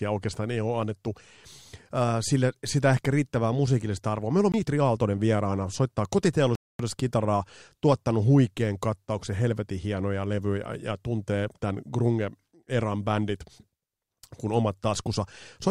ja oikeastaan ei ole annettu Äh, sille, sitä ehkä riittävää musiikillista arvoa. Meillä on mitri Aaltonen vieraana, soittaa kotiteollisuudessa kitaraa, tuottanut huikean kattauksen helvetin hienoja levyjä ja tuntee tämän grunge-eran bändit kuin omat taskussa.